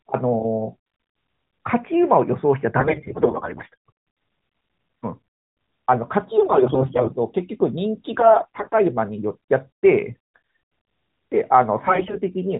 あの、勝ち馬を予想しちゃダメっていうことが分かりました。うん。あの、勝ち馬を予想しちゃうと、結局人気が高い馬に寄っちゃって、で、あの、最終的に、